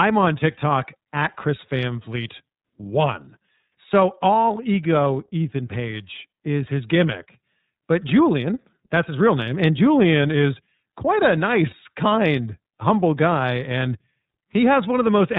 I'm on TikTok at Chris Van Fleet one. So all ego Ethan Page is his gimmick. But Julian, that's his real name, and Julian is quite a nice, kind, humble guy and he has one of the most